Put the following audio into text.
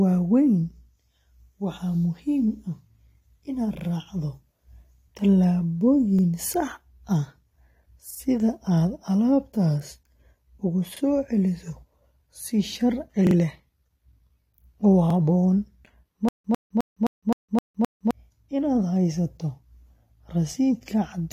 waaweyn, waxaa muhiim ah inaad raacdo talaabooyin sax ah si aad alaabtaas ugu soo celiso si sharci ah oo habboon. inaad haysato rasiidka